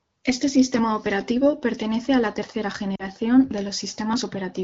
Este sistema operativo pertenece a la tercera generación de los sistemas operativos.